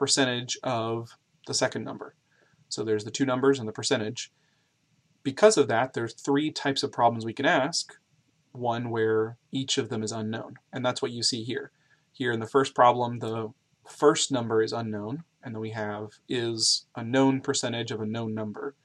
percentage of the second number. So there's the two numbers and the percentage. Because of that, there's three types of problems we can ask one where each of them is unknown. And that's what you see here. Here in the first problem, the first number is unknown, and then we have is a known percentage of a known number.